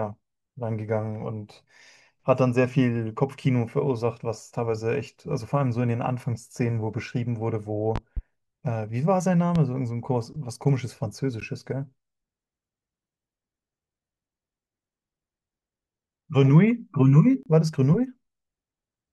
ja, reingegangen und hat dann sehr viel Kopfkino verursacht, was teilweise echt, also vor allem so in den Anfangsszenen, wo beschrieben wurde, wo Äh, wie war sein Name? So, irgend so ein Kurs, was komisches Französisches, gell? Grenouille? Grenouille? War das Grenouille?